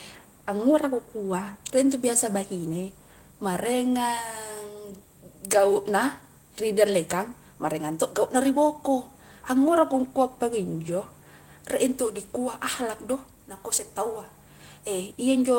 angura kukua rie intu biasa bahine marengang gauna ri dallekang, marengang to gauna ri boko, angura ku ngkua pakunjo, rie intu dikua ahlak do, nakua sse taua eh iyanjo